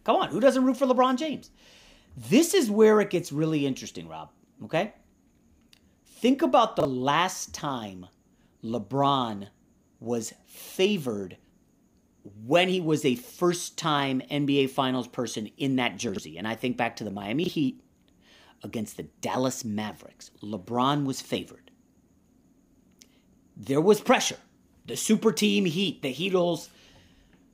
Come on, who doesn't root for LeBron James? This is where it gets really interesting, Rob. Okay? Think about the last time LeBron was favored when he was a first time NBA Finals person in that jersey. And I think back to the Miami Heat against the Dallas Mavericks. LeBron was favored. There was pressure. The super team Heat, the Heatles,